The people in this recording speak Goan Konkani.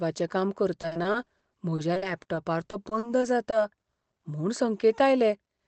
काम करतना म्हज्या लॅपटॉपार तो बंद जाता म्हूण संकेत आयले,